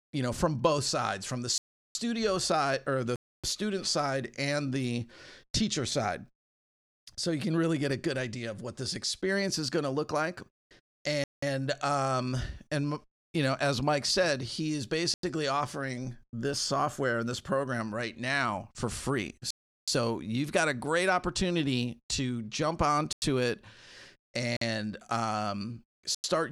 you know, from both sides, from the studio side or the student side and the teacher side. So you can really get a good idea of what this experience is going to look like. And um and you know, as Mike said, he is basically offering this software and this program right now for free. So you've got a great opportunity to jump onto it and um, start